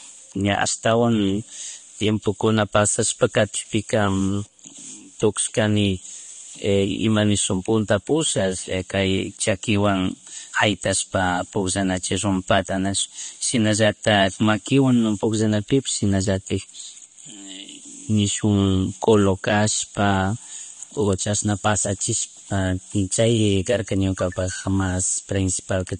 ña ashtawan tiempolkuna pasashpakatikpika tukushkani punta pushah kay chaquiwan jaytashpa pullana chay rumpata nachu, shunallatak maquiwan pugllanapipis shinallatik nishun colocashpa, o chashanapashachispa chay karka ñukapak mas prencipal